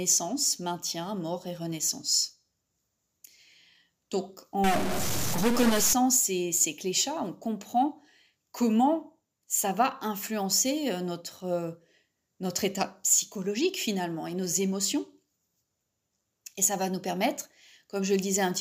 naissance, maintien, mort et renaissance. Donc en reconnaissant ces, ces cléchats, on comprend comment ça va influencer euh, euh, notre, état psychologique finalement et nos émotions. Et ça va nous permettre, comme je le disais un petit